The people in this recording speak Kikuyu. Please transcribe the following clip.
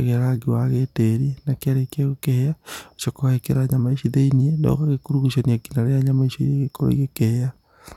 rangi wa gĩĩtĩri, na kĩarĩkia gũkĩhĩa, ũgacoka ũgekĩra nyama ici thiĩniĩ, na ũgagĩkurugashania nginya rĩrĩa nyama ici igũkorwo igĩkĩhĩa.